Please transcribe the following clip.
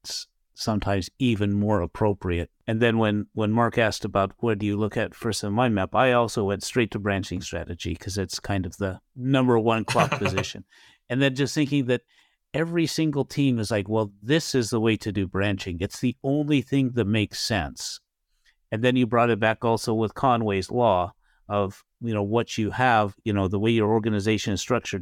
that's sometimes even more appropriate. And then when, when Marc asked about what do you look at first in mind map, I also went straight to branching strategy because it's kind of the number one clock position. And then just thinking that every single team is like, well, this is the way to do branching. It's the only thing that makes sense. And then you brought it back also with Conway's law of, you know, what you have, you know, the way your organization is structured